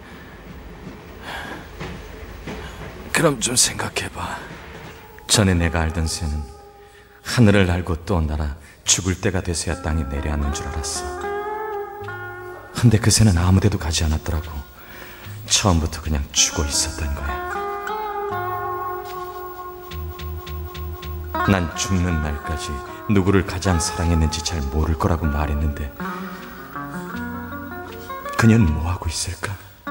그럼 좀 생각해봐. 전에 내가 알던 새는 하늘을 날고 떠나라 죽을 때가 돼서야 땅에 내려앉는 줄 알았어. 근데 그새는 아무데도 가지 않았더라고. 처음부터 그냥 죽어 있었던 거야. 난 죽는 날까지 누구를 가장 사랑했는지 잘 모를 거라고 말했는데 그녀는 뭐 하고 있을까?